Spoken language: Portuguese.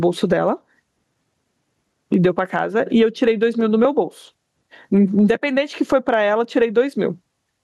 bolso dela e deu para casa, e eu tirei dois mil do meu bolso. In- Independente que foi para ela, eu tirei 2 mil,